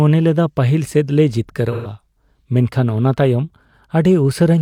ᱢᱚᱱᱮ ᱞᱮᱫᱟ ᱯᱟᱹᱦᱤᱞ ᱥᱮᱴᱞᱮ ᱡᱤᱛᱠᱟᱹᱨᱚᱜᱼᱟ, ᱢᱮᱱᱠᱷᱟᱱ ᱚᱱᱟ ᱛᱟᱭᱚᱢ ᱟᱹᱰᱤ ᱩᱥᱟᱹᱨᱟᱧ